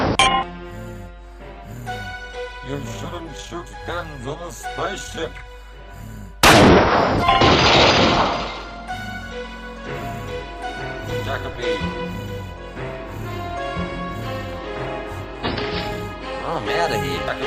You shouldn't shoot guns on a spaceship. Jacoby. I'm out of here. Jacoby.